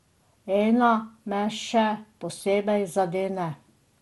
Ena me še posebej zadene.